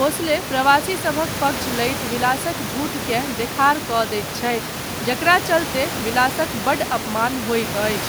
भोंसले प्रवासीसभक पक्ष लैत विलासक झूठकेँ देखार कऽ दैत छथि, जकरा चलते विलासक बड्ड अपमान होइत अछि।